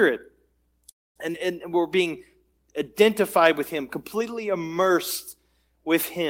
And, the, and we're being identified with Him, completely immersed with Him,